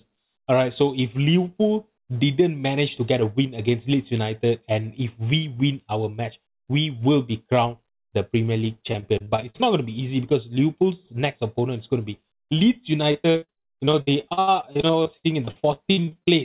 All right, so if Liverpool didn't manage to get a win against Leeds United, and if we win our match, we will be crowned the Premier League champion. But it's not going to be easy because Liverpool's next opponent is going to be Leeds United. You know, they are, you know, sitting in the 14th